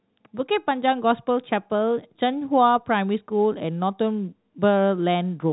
Bukit Panjang Gospel Chapel Zhenghua Primary School and Northumberland